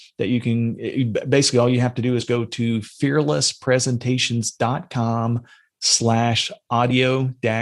that you can basically all you have to do is go to fearlesspresentations.com slash audio